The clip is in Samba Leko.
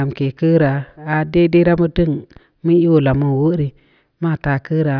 lamke keurra, aah daia-dai da mu deung aah mu yi lam oo woo rii, maa taam keuraa,